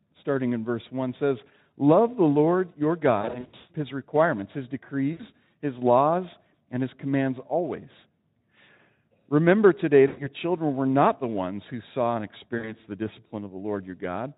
starting in verse 1, says, Love the Lord your God and keep his requirements, his decrees, his laws, and his commands always. Remember today children were not the ones who saw and experienced the discipline of the Lord your God,